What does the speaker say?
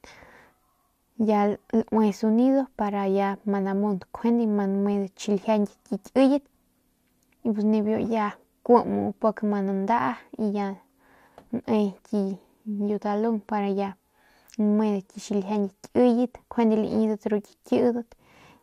ya lue su nido para ya ma namunt kujende manmedat xiljiañyit ki kiyet y pus ya ni biu ku pak ma nandaa lme ru nyutalung para ya nmedat xiljianñyit kiyet kjende liidat ru ki kiaadat